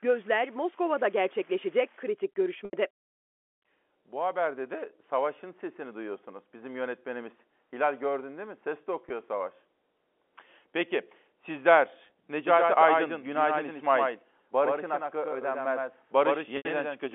Gözler Moskova'da gerçekleşecek kritik görüşmede. Bu haberde de savaşın sesini duyuyorsunuz. Bizim yönetmenimiz Hilal gördün değil mi? Ses de okuyor savaş. Peki sizler Necati Aydın, Günaydın İsmail. Barış'ın hakkı ödenmez. Barış yeniden çıkacak,